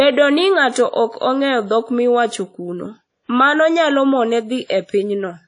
Bedo ni ng'ato ok ong'eyo dhok miwacho kuno, mano nyalo mone dhi e pinyno.